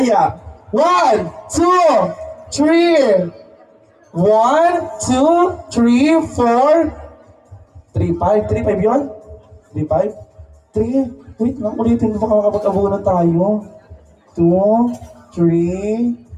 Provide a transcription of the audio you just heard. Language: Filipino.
One, two, three. One, two, three, four. Three, five. Three, five yun? Three, five. Three, Wait lang, ulitin mo baka makapag-abunan tayo. 2, 3, 7,